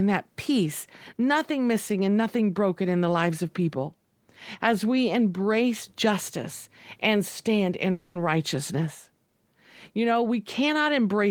and that peace, nothing missing and nothing broken in the lives of people, as we embrace justice and stand in righteousness. You know, we cannot embrace